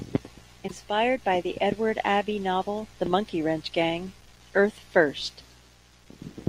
Inspired by the Edward Abbey novel "The Monkey Wrench Gang", Earth First!